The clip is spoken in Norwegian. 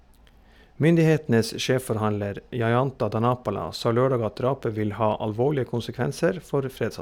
Myndighetenes sjefforhandler, Jayantha Dhanapala, sa lørdag at drapet vil ha alvorlige konsekvenser for